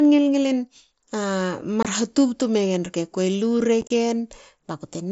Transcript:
ngil ngilin mar hatubtu megen rke. Kue lu regen bakute